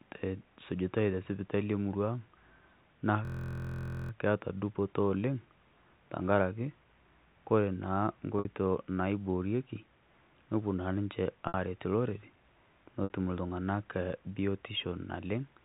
te esujitai te sipitali emurrua ang naa keeta dupoto oleng. Tang'araki kore naa nkotoo naiboreki nopoo naa ninchee areet lorere notum iltung'anak e biutisho naleng